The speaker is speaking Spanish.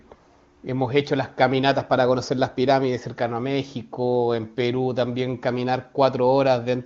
hemos hecho las caminatas para conocer las pirámides cercano a México, en Perú también caminar cuatro horas dentro